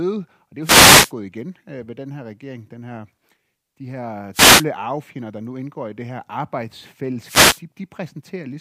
Og det er jo sådan noget, der er gået igen øh, ved den her regering. Den her, de her gamle arvefjender, der nu indgår i det her arbejdsfællesskab, de, de præsenterer